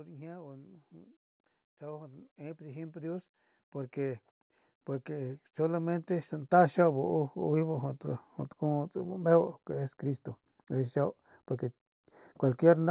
rañjie u tsjau nep dijimp dius porque porque solamente santa ujuy bu jut dakuuts bu meu es cristo ujuy xiau porque cualquier nau